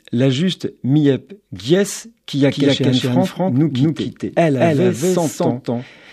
la juste Miep Gies, qui a caché Anne Frank, nous quittait. Elle avait 100 ans.